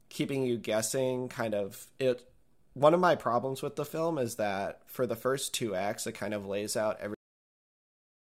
keeping you guessing kind of it one of my problems with the film is that for the first two acts, it kind of lays out everything